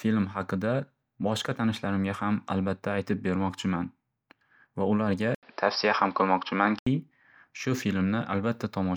film haqida boshqa tanishlarimga ham albatda aytib bermoqchiman va ularga tafsiya ham qilmoqchimanki, shu filmni albatda